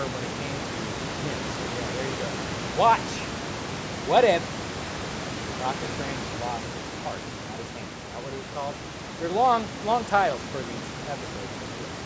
when it came to him. So yeah, there you go, guys. Watch. What if Doctor Strange lost his heart, not his hands? Is that what it was called? They're long, long titles for these episodes, but yeah,